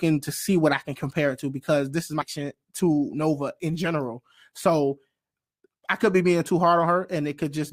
looking to see what I can compare it to because this is my reaction to Nova in general. So I could be being too hard on her, and it could just